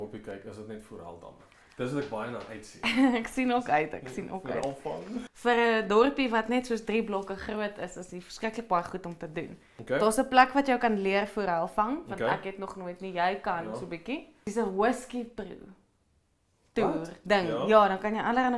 dorpie kyk, is dit net vooral dan. Dis wat ek baie na uitsien. ek sien ook uit, ek sien ook uit. Vir 'n dorpie wat net soos 3 blokke groot is, is dit verskriklik baie goed om te doen. Okay. Daar's 'n plek wat jy kan leer vooral vang, want okay. ek het nog nooit nie jy kan ja. so bietjie. Dis 'n whisky brew. Tour ding. Ja. ja, dan kan jy allerlei 'n